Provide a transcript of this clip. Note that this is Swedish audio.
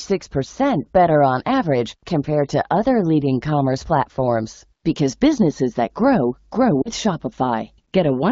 36% better on average compared to other leading commerce platforms because businesses that grow grow with Shopify. Get a